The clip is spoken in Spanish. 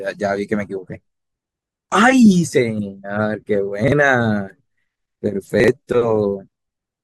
Ya, ya vi que me equivoqué. ¡Ay, señor! ¡Qué buena! Perfecto,